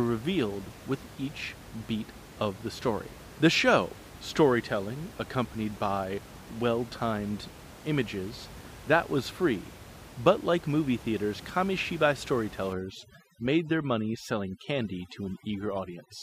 revealed with each beat of the story. The show, storytelling accompanied by well timed images, that was free. But like movie theaters, Kamishibai storytellers made their money selling candy to an eager audience.